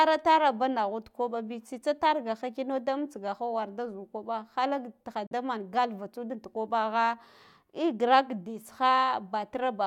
farataraba naghud ka koɓa bi tsitsa targaha kino dammtsigaho warda zu kajan halak tina da man ghava tsud. kaɓagha ehh grak di tsiha batira